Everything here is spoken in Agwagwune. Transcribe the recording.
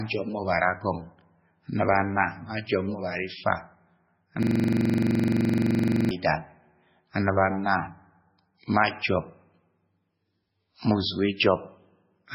jọp ma ubara agọng. Anɨb anna ma jọp ma ubari ifa. Anɨb ubaidat. Anɨb anna ma jọp ma uzuge jọp.